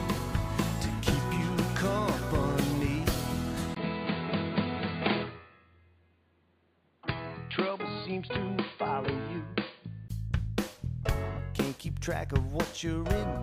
Trouble seems to follow you. Can't keep track of what you're